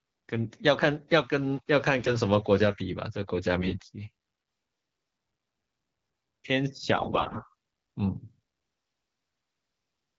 跟要看要跟要看跟什么国家比吧，这个国家面积偏小吧，嗯，